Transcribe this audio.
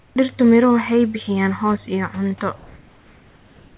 Dhirtu miro waxay bixiyaan hoos iyo cunto.